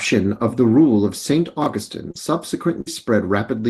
of the Rule of Saint Augustine subsequently spread rapidly